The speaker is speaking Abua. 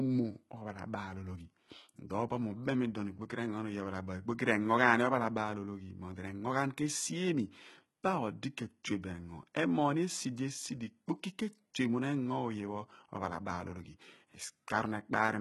ophalabaal ologhi iduon pho po mi u/bem iduon mo ikpoki re/ngo ghan oye ophalabaal ologhi, ikpoki r'engo ghan ni ophalabaal ologhi but r'engo ghan ke siemi pa odi ketue bo engo. emoogh esi di esi di ikpoki ke/tue mun engo oye pho ophalabaal ologhi ekpar nuun ekpaarion